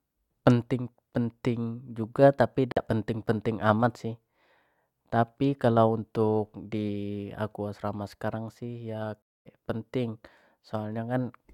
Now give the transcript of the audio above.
penting-penting juga tapi dak penting-penting amat sih tapi, kalau untuk aku asrama sekarang sih ya kek penting soalnyo kan